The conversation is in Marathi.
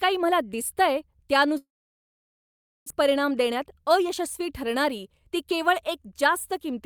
काही मला दिसतंय त्यानुसार, परिणाम देण्यात अयशस्वी ठरणारी ती केवळ एक जास्त किंमतीची